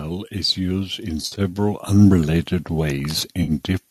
is used in several unrelated ways in different